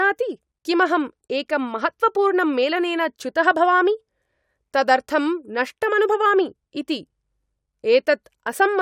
जानाति किमहं एकं महत्त्वपूर्णम् मेलनेन च्युतः भवामि, तदर्थं नष्टमनुभवामि इति? एतत् असम्मतम्।